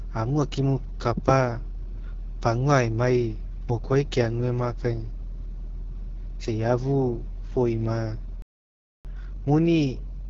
amu akimu pagua aemai mokuai keague ma kai isa einafu foima muni